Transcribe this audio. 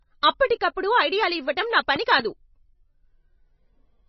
అప్పటికప్పుడు ఐడియాలు ఇవ్వటం నా పని కాదు.